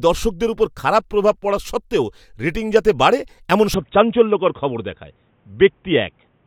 দর্শকদের ওপর খারাপ প্রভাব পড়ার সত্ত্বেও রেটিং যাতে বাড়ে এমন সব চাঞ্চল্যকর খবর দেখায়। ব্যক্তি এক